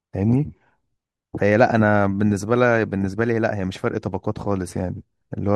فاهمني فهي لا أنا بالنسبة لي بالنسبة لي لا هي مش فرق طبقات خالص يعني اللي هو